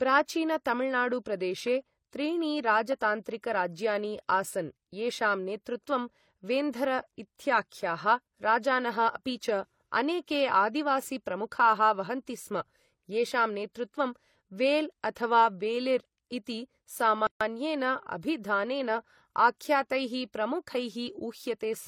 प्राचीनतमिलनाडुप्रदेशे त्रीणि राजतान्त्रिकराज्यानि आसन्, येषां नेतृत्वं वेन्धर् इत्याख्याः राजानः अपि च अनेके आदिवासीप्रमुखाः वहन्ति स्म, येषां नेतृत्वं वेल् अथवा वेलिर् इति सामान्येन अभिधानेन आख्यातैः प्रमुखैः उह्यते